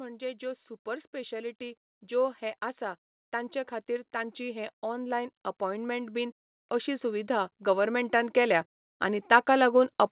म्हणजें ज्यो super speciality ज्यो हे आसा तांचे खातीर तांची हे ऑनलायन अपॉइंटमेंट बीन अशी सुविधा गवर्नमेंटान केल्या आनी ताका लागुन